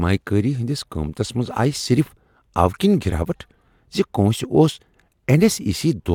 کٲری ہٕنٛدس قیمتس منز آیہ صرف اوٕ كِنۍ گراوٹ زِ کٲنٛسہ اوس این ایس ای یس